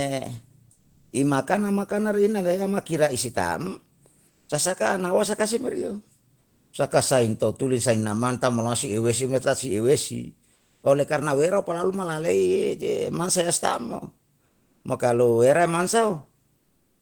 i makana makana re ina re eya makira i si tam, sasaka anaua saka se merio, saka sai totule sai naman tam olama si eue si me ta si eue si. oleh karna wera pala luma lalei mansa ya stam mo. mo kalu wera mansa